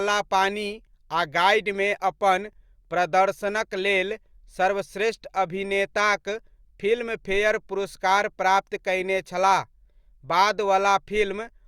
पानी' आ 'गाइड'मे अपन प्रदर्शनक लेल सर्वश्रेष्ठ अभिनेताक फिल्म फेयर पुरस्कार प्राप्त कयने छलाह, बाद वला फिल्म